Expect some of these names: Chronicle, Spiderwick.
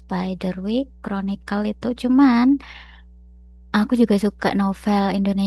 Spiderwick, Chronicle itu. Cuman aku juga suka novel Indonesia